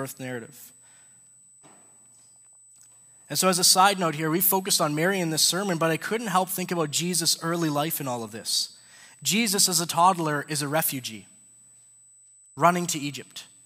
birth narrative. And so, as a side note here, we focused on Mary in this sermon, but I couldn't help think about Jesus' early life in all of this. Jesus, as a toddler, is a refugee running to Egypt,